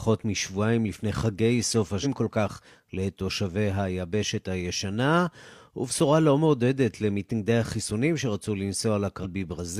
פחות משבועיים לפני חגי סוף כל כך לתושבי היבשת הישנה, ובשורה לא מעודדת למתנגדי החיסונים שרצו לנסוע לקרנבל בברזיל.